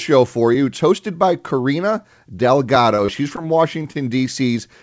show for you. It's hosted by Karina Delgado. She's from Washington, D.C.'s